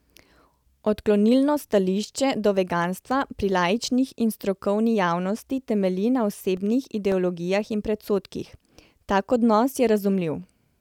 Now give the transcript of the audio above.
Odklonilno stališče do veganstva pri laični in strokovni javnosti temelji na osebnih ideologijah in predsodkih: 'Tak odnos je razumljiv.